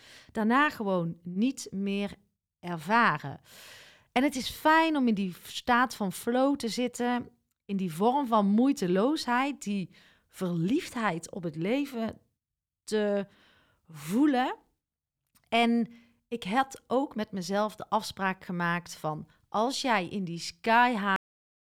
Daarna gewoon niet meer ervaren. En het is fijn om in die staat van flow te zitten, in die vorm van moeiteloosheid, die verliefdheid op het leven te voelen. En ik had ook met mezelf de afspraak gemaakt van als jij in die sky high energie